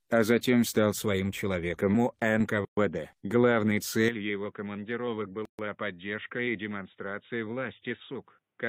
а затем стал своим человеком у НКВД. Главной целью его командировок была поддержка и демонстрация власти сук